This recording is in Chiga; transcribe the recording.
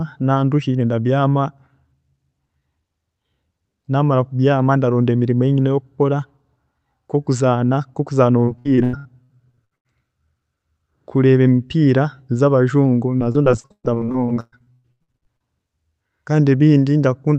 naaba nduhire ndabyaama namara kubyaama ndaroda emirimo eyi nyine yokukora nk'okuzaana, nk'okuzaana omupiira, kureeba emipiira zabajungu nazo ndazikunda munonga, kandi ebindi ndakunda